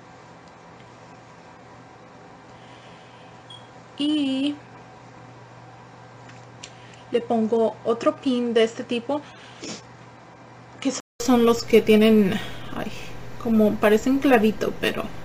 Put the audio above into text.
y le pongo otro pin de este tipo que solo son los que tienen como como parecen clavito pero